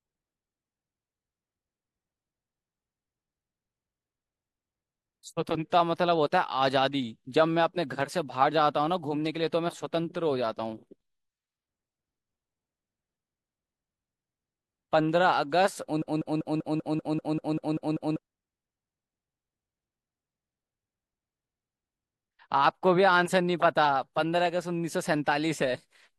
स्वतंत्रता मतलब होता है आजादी जब मैं अपने घर से बाहर जाता हूँ ना घूमने के लिए तो मैं स्वतंत्र हो जाता हूँ पंद्रह अगस्त आपको भी आंसर नहीं पता पंद्रह अगस्त उन्नीस सौ सैंतालीस है